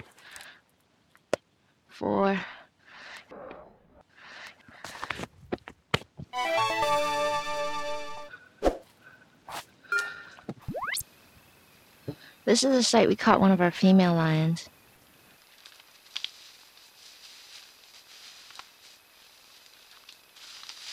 This is a site we caught one of our female lions.